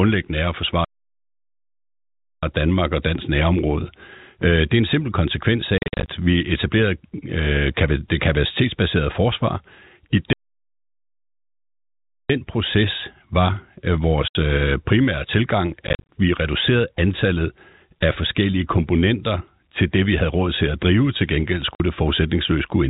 grundlæggende er at forsvare Danmark og dansk nærområde. Øh, det er en simpel konsekvens af, at vi etablerede øh, det kapacitetsbaserede forsvar. I den proces var øh, vores øh, primære tilgang, at vi reducerede antallet af forskellige komponenter til det, vi havde råd til at drive. Til gengæld skulle det forudsætningsløst kunne